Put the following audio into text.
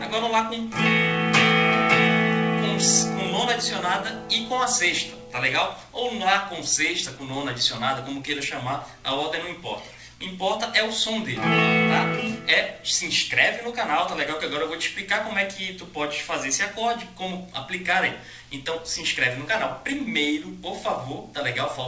agora um Lá com adicionada e com a sexta, tá legal? Ou lá com sexta, com nona adicionada, como queira chamar, a ordem não importa. O importa é o som dele, tá? É, se inscreve no canal, tá legal? Que agora eu vou te explicar como é que tu pode fazer esse acorde, como aplicar ele. Então, se inscreve no canal primeiro, por favor, tá legal? Falta